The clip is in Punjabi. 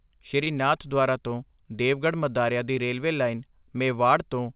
ਸ਼੍ਰੀ ਨਾਥਦਵਾਰਾ ਤੋਂ ਦੇਵਗੜ੍ਹ ਮਦਾਰਿਯਾ ਦੀ ਰੇਲਵੇ ਲਾਈਨ, ਮੇਵਾੜ ਤੋਂ